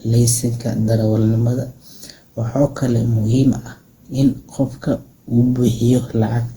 laysanka darawalnimada. Waxaa kaloo muhiim ah in qofka uu bixiyo lacagta